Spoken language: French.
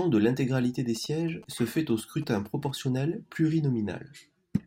de l'intégralité des sièges se fait au scrutin proportionnel plurinominal.